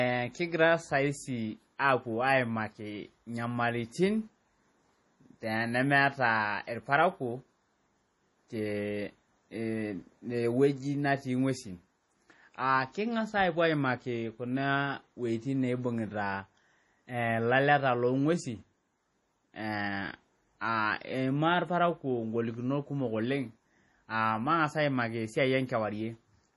Ee kigira sai aimaki nyamalitin nemeeta irparakuo tewoi natii ngwesu kingasa apuo aimaki wuejitin naibung'ita laleta longwesu eima laramatak ngolikinot kumok oleng matangasa aimaki esiai enkewarie